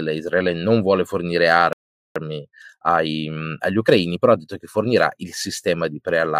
Israele non vuole fornire armi ai, mhmm, agli ucraini, però ha detto che fornirà il sistema di preallarme.